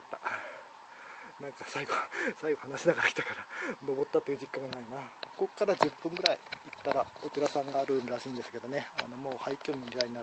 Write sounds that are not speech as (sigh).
ったなんか最後 (laughs) 最後話しながら来たから登ったという実感がないなここから10分ぐらい行ったらお寺さんがあるらしいんですけどねあのもう廃墟の時代になっ